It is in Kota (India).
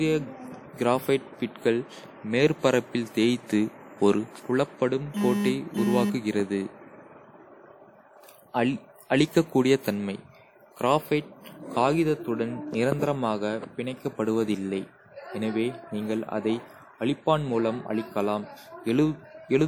கிராஃபைட் பிட்கள் மேற்பரப்பில் தேய்த்து, ஒரு புலப்படும் கோட்டை உருவாக்குகிறது. அழிக்கக்கூடிய தன்மை கிராஃபைட் காகிதத்துடன் நிரந்தரமாக பிணைக்கப்படுவதில்லை, எனவே நீங்கள் அதை அழிப்பான் மூலம் அழிக்கலாம்.